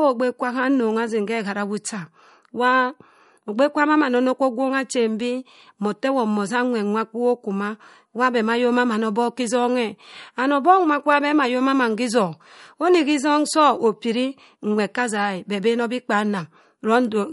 ho ogbe kwa ham nnongha assim khe ehara gwu cham ham agbe kwa mamann ono bembo okwo gwongha achen bii mo tewort mo ossa nwet nwa kwo okwu ma. Waa beh ma ayoma mann obok khisonghe. And obok nwoma kwu iwa beh amaa yoma mann khi- itong. Oni khi itong sọh apiri, nwet ka aza e. Beh beno bi kpaanam vong torr